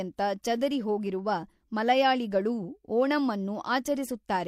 ಚದರಿಹೋಗಿರುವ ಮಲಯಾಳಿಗಳೂ ಓಣಂಅನ್ನು ಆಚರಿಸುತ್ತಾರೆ.